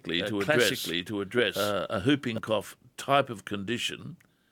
uh, classically to address uh, a whooping cough type of condition